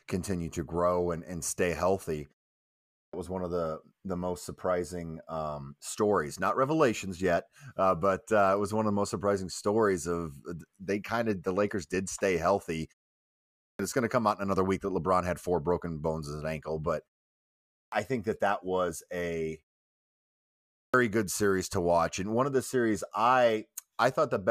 continue to grow and and stay healthy. was one of the the most surprising um, stories, not revelations yet, uh, but uh, it was one of the most surprising stories of they kind of the Lakers did stay healthy. gonna it's gonna come out in another week that LeBron had four broken bones in his ankle, but I think that that was a very good series to watch and one of the series I I thought the